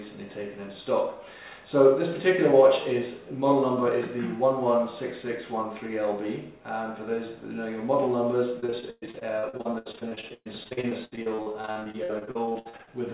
recently taken in stock. So this particular watch is, model number is the 116613LB and for those that know your model numbers this is uh, one that's finished in stainless steel and yellow gold with